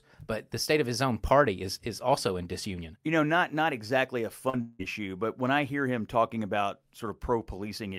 but the state of his own party is is also in disunion. You know, not not exactly a funding issue, but when I hear him talking about sort of pro policing